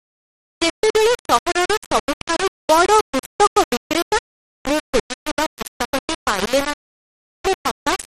ଯେତେବେଳେ ସହରର ସବୁଠାରୁ ବଡ଼ ପୁସ୍ତକ ବିକ୍ରେତା ମୁଁ ଖୋଜୁଥିବା ପୁସ୍ତକଟି ପାଇଲେ ନାହିଁ, ମୁଁ ହତାଶ